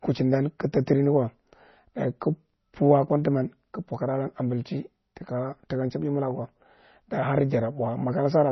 kuchindan kaga tarini ko, daye kaga pur ako umtumay kaga pow kra lan anbkhi tika ehaba memilaka ko alaye har jata bow, maana kaja